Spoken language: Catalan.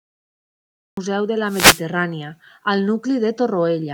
Museu de la Mediterrània al nucli de Torroella.